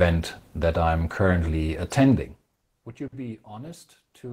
event that I'm currently attending. Would you be honest to